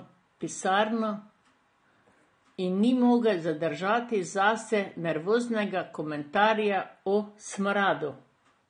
pisarno in ni mogel zadržati zase nervoznega komentarja o smradu.